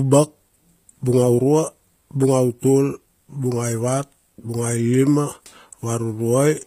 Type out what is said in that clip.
Kubak, bung aurua, bung autul, bung aivat, bung ailima, varuruai,